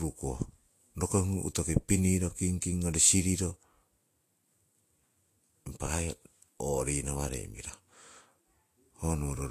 urukoh rokongi utoki piniiro kingking ngori siriro, impah aii ooh rinawarei mirahu, honowo